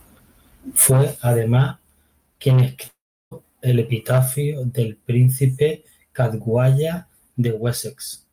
Fue, además, quien escribió el epitafio del príncipe Caedwalla de Wessex.